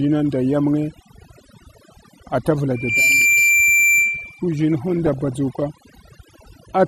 uʒsliminda yamange atavla dadamang shangʒ uʒinhunda badʒuka